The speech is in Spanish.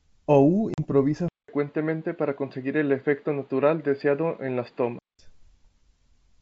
Hou improvisa frecuentemente para conseguir el efecto natural deseado en las tomas.